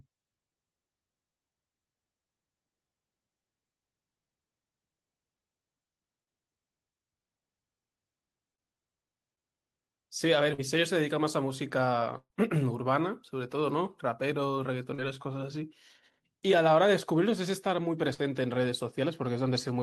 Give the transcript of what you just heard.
Sí, a ver, mi sello se dedica más a música urbana, sobre todo, ¿no? Raperos, reggaetoneros, cosas así. Y a la hora de descubrirlos es estar muy presente en redes sociales, porque es donde se